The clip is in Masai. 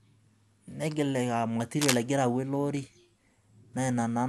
negilita material na ina